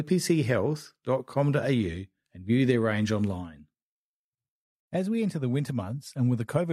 opchealth.com.au and view their range online. As we enter the winter months and with the COVID